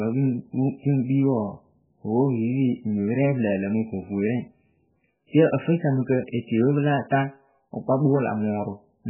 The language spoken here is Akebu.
piŋ pɨŋ kpii wɔɔ epwe pɨ rirɨ enyipǝ rɛ pɨ lǝǝ lǝǝmɨ vovoyɩrɛŋ yǝ ǝfɨcqmɨlǝ etiepwe pɨ láa taa wɨkpakpɨwe wɨ la mʊrʊ